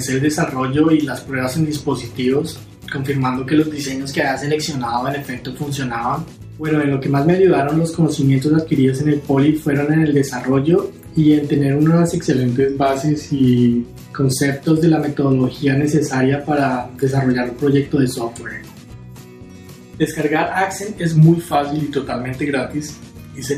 el desarrollo y las pruebas en dispositivos, confirmando que los diseños que había seleccionado en efecto funcionaban. Bueno, en lo que más me ayudaron los conocimientos adquiridos en el poli fueron en el desarrollo y en tener unas excelentes bases y conceptos de la metodología necesaria para desarrollar un proyecto de software. Descargar Accent es muy fácil y totalmente gratis y se